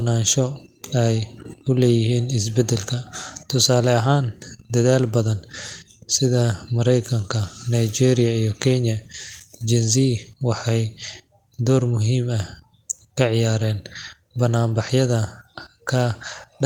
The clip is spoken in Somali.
go'naansho ay u leeyihiin isbeddelka. Tusaale ahaan, dalal badan sida Maraykanka, Nigeria iyo Kenya, Gen-Z waxay door muhiim ah ka ciyaareen bannaanbaxyada ka